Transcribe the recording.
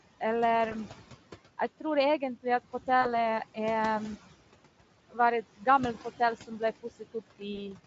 Eller jeg tror egentlig at hotellet er var et gammel hotell som ble pusset opp i